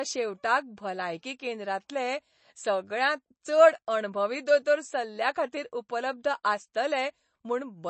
शेवटाक भलायकी केंद्रांतले सगळ्यांत चड अणभवी दोतोर सल्ल्याखातीर उपलब्ध आसतले म्हूण